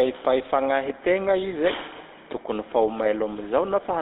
nipaipay Fanahitegna i zay; tokony ho mailo amizao nao fa